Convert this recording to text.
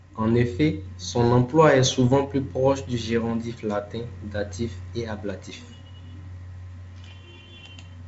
En effet son emploi est souvent plus proche du gérondif latin datif et ablatif.